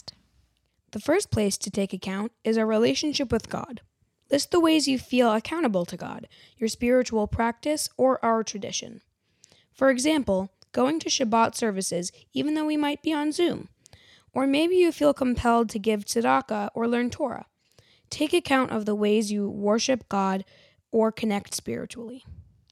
The first place to take account is our relationship with God. List the ways you feel accountable to God, your spiritual practice, or our tradition. For example, going to Shabbat services, even though we might be on Zoom. Or maybe you feel compelled to give tzedakah or learn Torah. Take account of the ways you worship God or connect spiritually.